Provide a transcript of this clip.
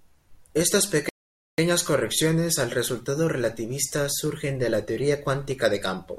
Estas pequeñas correcciones al resultado relativista surgen de la teoría cuántica de campos.